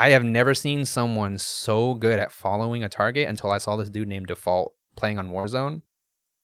I have never seen someone so good at following a target until I saw this dude named Default playing on Warzone.